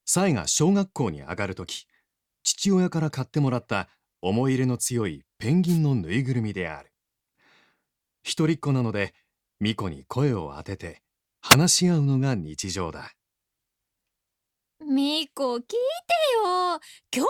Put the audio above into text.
サイが小学校に上がる時父親から買ってもらった思い入れの強いペンギンのぬいぐるみである。一人っ子なので、巫女に声を当てて話し合うのが日常だ。みこ聞いてよ今